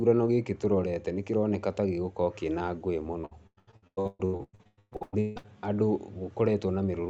gĩthurano gĩkĩ tũrorete nĩ kĩroneka ta gĩgũkorwo kĩĩna ngũĩ mũno tondũ wa ũrĩa andũ gũkoretwo na